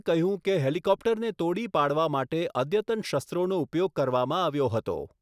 કહ્યું કે હેલિકોપ્ટરને તોડી પાડવા માટે અદ્યતન શસ્ત્રોનો ઉપયોગ કરવામાં આવ્યો હતો.